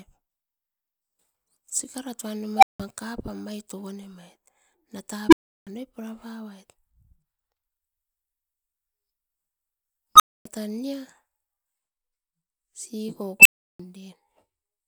sikarat van kapam mai tovone mait. Nata van oit pura pauait tan nia siko den